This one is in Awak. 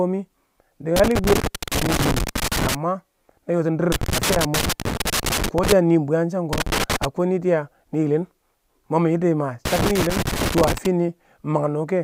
bwiir dɪrr a fina ma kʊ dɪya mʊ mɪ biyangshan kɪ, wɪɪn yɪlɪn mʊ mɪ fankuwɪ ma shale nɪ yɪlɪn wɪɪn a fini a mang nɪ kə